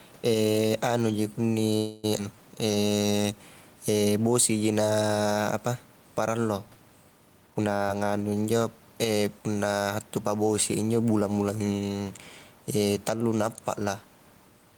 anuji kunni anu bosiji na apa parallo, punna nganu injo punna hattu pabosi i injo bulan-bulan tallu na appa lah,